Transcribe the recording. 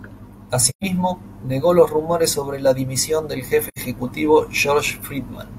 Asimismo, negó los rumores sobre la dimisión del Jefe Ejecutivo George Friedman.